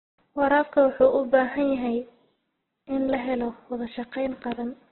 Waraabka waxa uu u baahan yahay in la helo wada shaqayn qaran.